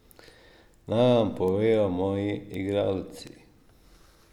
Naj vam povejo moji igralci.